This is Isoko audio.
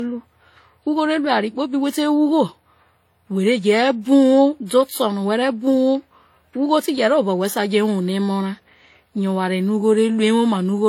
ru who oware no ugho who sai bo uwuo je wuhue emo rai kpoho isukulu eyoma no